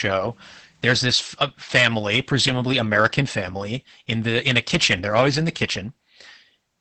show there's this uh, family, presumably American family, in the in a kitchen. They're always in the kitchen,